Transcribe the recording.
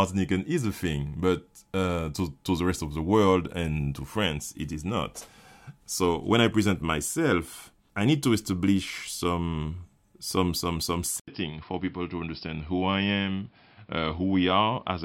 Martinican is a thing. But uh, to, to the rest of the world and to France. It is not. So when I present myself, I need to establish some some some some setting for people to understand who I am, uh, who we are as